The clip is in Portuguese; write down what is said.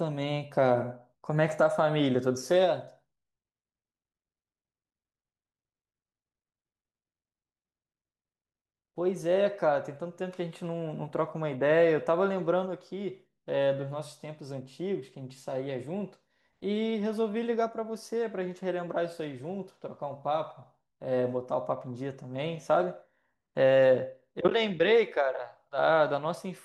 também, cara. Como é que tá a família? Tudo certo? Pois é, cara, tem tanto tempo que a gente não, não troca uma ideia. Eu tava lembrando aqui, é, dos nossos tempos antigos, que a gente saía junto, e resolvi ligar pra você, pra gente relembrar isso aí junto, trocar um papo, é, botar o papo em dia também, sabe? É, eu lembrei, cara, da, da nossa